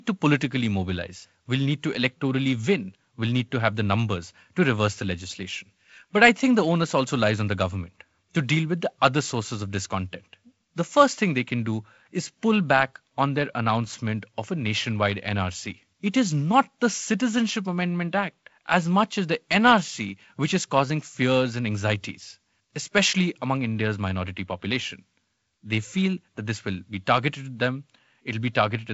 to politically mobilize, will need to electorally win, will need to have the numbers to reverse the legislation. But I think the onus also lies on the government to deal with the other sources of discontent. The first thing they can do is pull back on their announcement of a nationwide NRC. It is not the Citizenship Amendment Act as much as the NRC which is causing fears and anxieties, especially among India's minority population. They feel that this will be targeted at them, it'll be targeted at